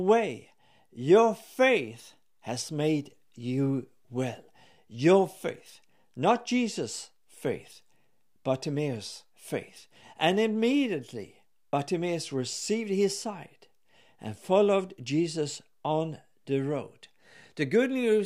way, your faith has made you well. Your faith, not Jesus' faith, Bartimaeus' faith. And immediately Bartimaeus received his sight and followed Jesus on the road. The good news